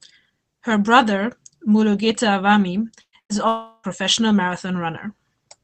Her brother, Mulugeta Wami, is also professional marathon runner.